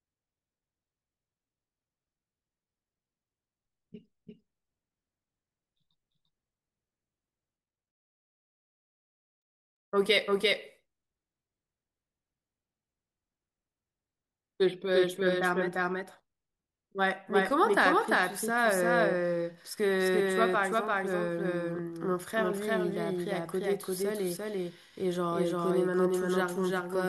ok, que je peux, je peux me permettre. Ouais, mais comment t'as appris tout ça? euh, Parce que, tu vois, par exemple, euh, mon frère, lui, il a appris à coder tout seul et, et genre, il connaît maintenant tout le jargon